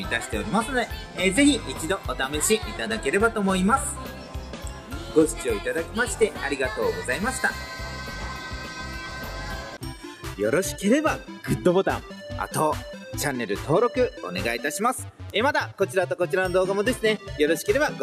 いたしておりますので、えー、ぜひ一度お試しいただければと思います。ご視聴いただきましてありがとうございました。よろしければグッドボタン、あとチャンネル登録お願いいたします。えまだこちらとこちらの動画もですね、よろしければご